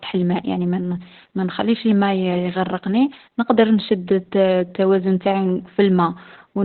الماء، يعني مانـ مانخليش الما يـ يغرقني. نقدر نشد التـ التوازن نتاعي في الما و